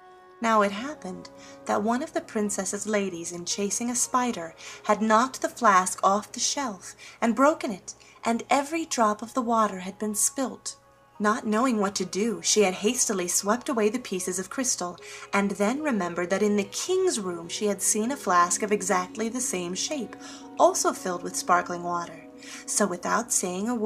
Now it happened that one of the Princess's ladies in chasing a spider had knocked the flask off the shelf and broken it, and every drop of the water had been spilt. Not knowing what to do, she had hastily swept away the pieces of crystal, and then remembered that in the king's room she had seen a flask of exactly the same shape, also filled with sparkling water. So without saying a